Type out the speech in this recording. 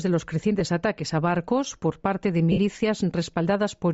de los crecientes ataques a barcos por parte de milicias respaldadas por